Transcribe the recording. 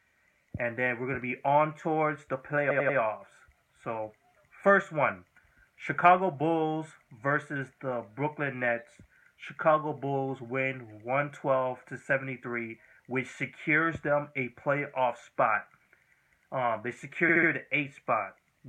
and then we're gonna be on towards the playoffs. So, first one Chicago Bulls versus the Brooklyn Nets. Chicago Bulls win 112 to 73, which secures them a playoff spot. Um, they secure the eighth spot,